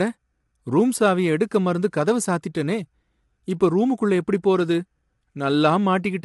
Room சாவிய எடுக்க மறந்து கதவை சாத்திட்டேனே! இப்ப ரூமுக்குள்ள எப்படி போறது? நல்லா மாட்டிக்கிட்டேன்.